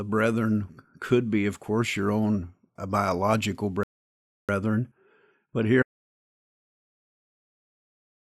brethren could be, of course, your own uh, biological brethren. But here